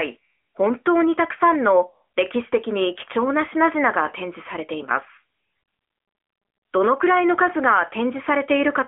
い、本当にたくさんの歴史的に貴重な品々が展示されています。どのくらいの数が展示されているか